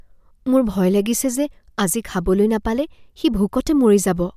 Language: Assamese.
মোৰ ভয় লাগিছে যে আজি খাবলৈ নাপালে সি ভোকতে মৰি যাব